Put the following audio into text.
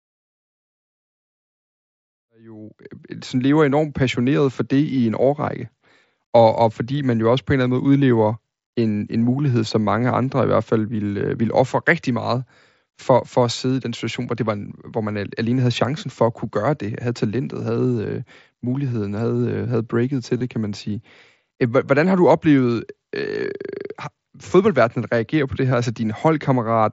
om, øh, fordi fodboldspillere jo øh, sådan lever enormt passioneret for det i en årrække. Og, og fordi man jo også på en eller anden måde udlever en, en mulighed, som mange andre i hvert fald ville, øh, ville ofre rigtig meget for, for at sidde i den situation, hvor, det var en, hvor man alene havde chancen for at kunne gøre det, havde talentet, havde øh, muligheden, havde, øh, havde breaket til det, kan man sige. Øh, hvordan har du oplevet øh, fodboldverdenen reagere på det her? Altså dine holdkammerater,